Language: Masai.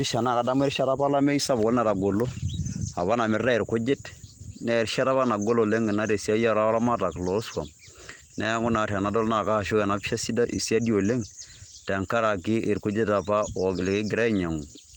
pisha naa kadamu erishata apa olameyu sapuk oleng' natagolo apa namiritai irkujit nee erishata apa nagol oleng' ina te siai o laramatak looswam. Neeku naa tenadol nashuk ena pisha siadi oleng' tenkaraki irkujit apa liking'ira ainyang'u